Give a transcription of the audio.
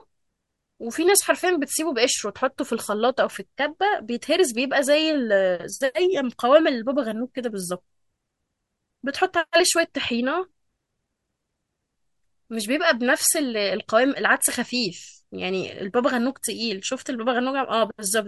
وفي ناس حرفيا بتسيبه بقشره تحطه في الخلاط او في الكبة بيتهرس بيبقى زي ال... زي قوام البابا غنوج كده بالظبط بتحط عليه شوية طحينة مش بيبقى بنفس ال- القوام العدس خفيف يعني البابا غنوج تقيل شفت البابا غنوج عم- اه بالظبط